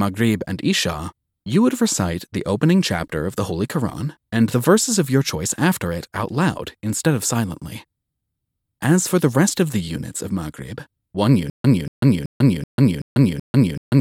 Maghrib and Isha, you would recite the opening chapter of the Holy Quran and the verses of your choice after it out loud instead of silently. As for the rest of the units of Maghrib, one unit,